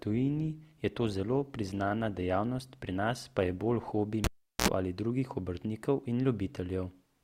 tujini je to zelo priznana dejavnost, pri nas pa bolj hobi ali drugih obrtnikov in ljubiteljev.